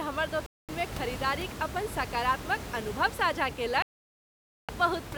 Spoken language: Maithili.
हमर दोकानमे खरीदारीक अपन सकारात्मक अनुभव साझा कयलक बहुत